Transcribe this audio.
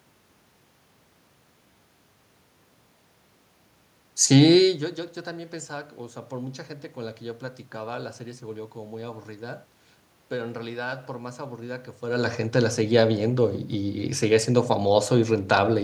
Sí, yo, yo, yo también pensaba, o sea, por mucha gente con la que yo platicaba, la serie se volvió como muy aburrida, pero en realidad, por más aburrida que fuera, la gente la seguía viendo y, y seguía siendo famoso y rentable